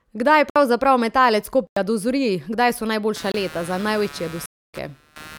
Kdaj pravzaprav metalec kopja dozori, kdaj so najboljša leta za največje dosežke?